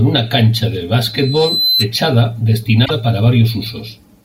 una cancha de basquetbol techada destinada para varios usos.